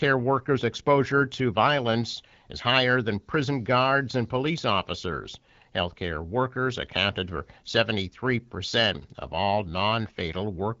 workers' exposure to violence is higher than prison guards and police officers. Healthcare workers accounted for 73% of all non fatal